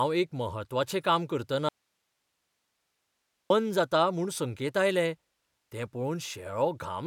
एक म्हत्वाचें काम करतना बंद जाता म्हूण संकेत आयले, तें पळोवन शेळो घाम